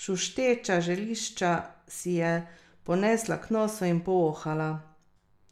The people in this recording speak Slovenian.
Šušteča zelišča si je ponesla k nosu in povohala.